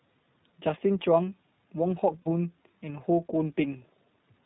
Justin Zhuang Wong Hock Boon and Ho Kwon Ping